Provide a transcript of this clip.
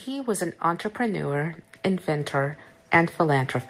He was an entrepreneur, inventor, and philanthropist.